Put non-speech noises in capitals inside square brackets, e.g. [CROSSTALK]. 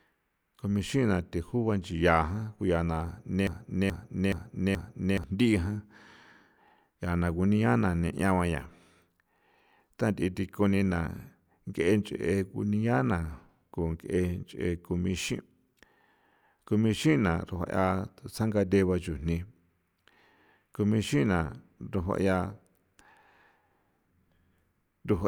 k [HESITATION] ixin na the ju banchia ku ya na neba kujndijan yiana kunía na neꞌñaguaña, tanthi tikon ni na nkꞌen nche kunia na ko kjee nche k [HESITATION] ixin, k [HESITATION] ixin na rufayia tsjanga teba chujni, k [HESITATION] ixin na rufayia